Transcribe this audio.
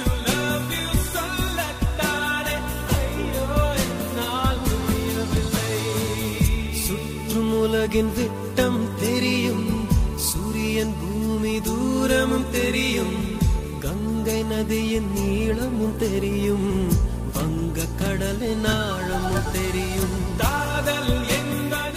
உலகின் விட்டம் தெரியும் சூரியன் பூமி தூரமும் தெரியும் நதியின் நீளமும் தெரியும் வங்க கடலின் ஆழமும் தெரியும்